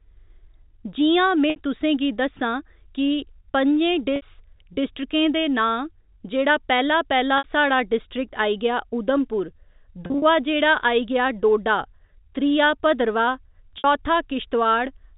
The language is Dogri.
जियां में तुसेंगी दस्सां की प'ञें डिस डिस्ट्रिक्टें दे नांऽ जेह्ड़ा पैह्ला पैह्‌ला साढ़ा डिस्ट्रिक्ट आई गेआ उधमपुर दूआ जेह्ड़ा आई गेआ डोडा त्रीया भद्रवाह चौथा किश्तवाड़